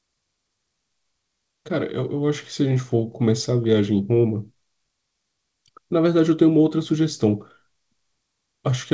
cara, eu, eu acho que se a gente for começar a viagem em Roma, na verdade eu tenho uma outra sugestão. Acho que